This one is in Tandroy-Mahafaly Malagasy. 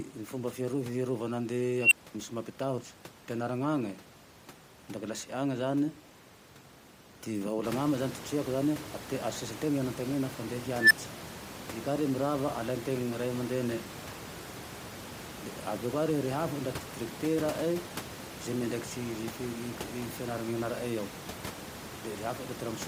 fomba fiarovane ny misy mampitahitse ampianaran'ane, dakilasy agne zane e, ty vahaolany amy zane e, ty treako zane, asesentena anatena lafa handeha hianatse, i ka re mirava alaintena ny ray aman-dreny e, de avy eo ka iha rehafao ty ndaty direkterae ze miandraikitsy fianarany ianarane ao, de rehafany ty ramosey.